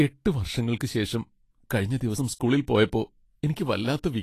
എട്ട് വർഷങ്ങൾക്കു ശേഷം കഴിഞ്ഞ ദിവസം സ്കൂളിൽ പോയപ്പോ എനിക്ക് വല്ലാത്ത